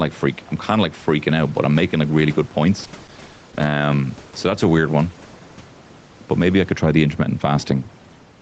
like freak, I'm kind of like freaking out, but I'm making like really good points. Um, so that's a weird one. But maybe I could try the intermittent fasting